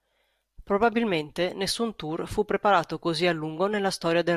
Probabilmente nessun tour fu preparato così a lungo nella storia del